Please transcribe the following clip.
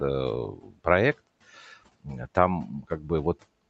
э, проект, там как бы вот,